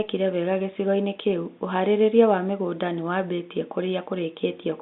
wega gĩcigo-inĩ kĩu. Uharĩria wa mĩgunda nĩwambĩtie kũrĩa kũrĩkĩtie